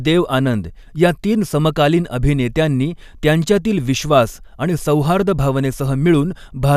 देव आनंद या तीन समकालीन अभिनेत्यांनी, त्यांच्यातील विश्वास आणि सौहार्दभावनेसह, मिळून